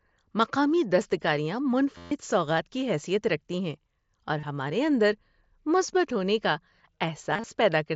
مقامی دستکاریاں منفرد سوغات کی حیثیت رکھتی ہیں اور ہمارے اندر مثبت ہونے کا احساس پیدا